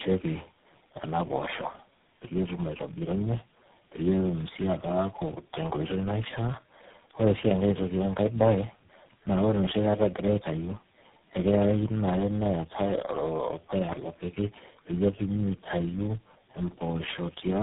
nashaiki nena poosho peyie etum aitobirunye, peyie etum sii ataaku tenkoitoi naishaa. Ore sii enkae toki we nkae baye naa ore enoshi kata egirai aitayuake eyeu neetai orpuya lopiki peyie etumokini aitayu empoosho